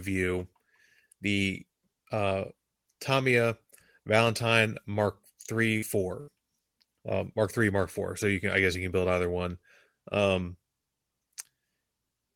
review the uh, Tamiya Valentine Mark three four, uh, Mark three Mark four. So you can I guess you can build either one. Um,